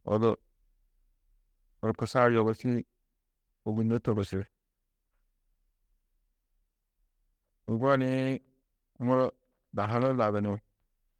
odu horkusa-ã yogusî ôgunno togusi. Ŋgo nii muro da hunu du laduni,